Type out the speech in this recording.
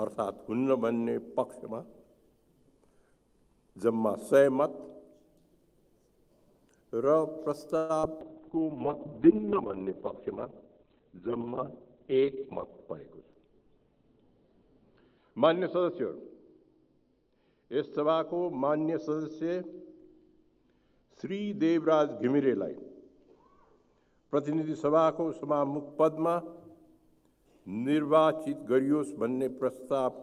अर्थात् हुन्न भन्ने पक्षमा जम्मा सय मत र प्रस्तावको मत दिन्न भन्ने पक्षमा जम्मा एक मत परेको छ मान्य सदस्यहरू यस सभाको मान्य सदस्य श्री देवराज घिमिरेलाई प्रतिनिधि सभाको सभामुख पदमा निर्वाचित गरियोस् भन्ने प्रस्तावको